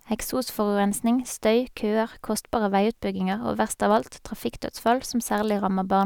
Eksosforurensing, støy, køer, kostbare veiutbygginger og verst av alt - trafikkdødsfall, som særlig rammer barn.